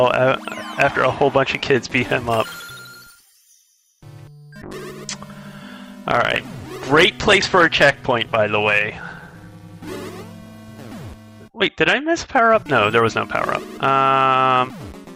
uh, after a whole bunch of kids beat him up. Alright. Great place for a checkpoint, by the way. Wait, did I miss power up? No, there was no power up. Um,